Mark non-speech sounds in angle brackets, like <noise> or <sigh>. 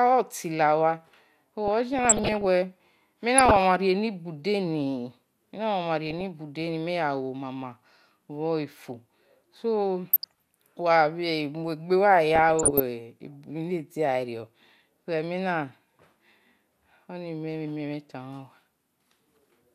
otila wa so ole zie men-na mama rie-eni ibude ni ni mhen wo ya-mama lue-le fo so uwa bhe muegbe nuwa ya lue mhen ne-dia rior oni <noise> oni men bhe we-nime ta-ma-uwa.